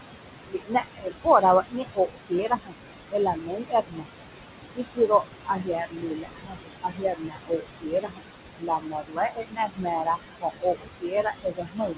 li ‘nⱥⱥ’ ere bóra bá ´ñee óó’ kiéera jö ela nún ere nⱥ kí xiru a jia’ relí la’ jö a jia’ re nⱥ óó’ kieera jö, la nɇ re lɇ ‘nⱥⱥ’ re jmⱥⱥ ra köö óó’ kiéera e dse jnï dxǿ.